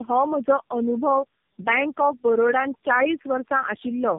हो म्हजो अनुभव बँक ऑफ बरोडान चाळीस वर्सां आशिल्लो.